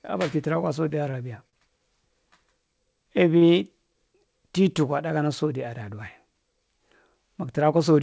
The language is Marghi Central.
yaɓara ki trakwa saudiya rabiya evi tituka dakana saudiyan aɗaɗuwa muktara kuwa saudi